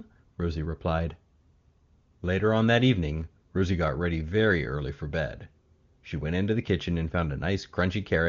Rosie replied. Later on that evening, Rosie got ready very early for bed. She went into the kitchen and found a nice crunchy carrot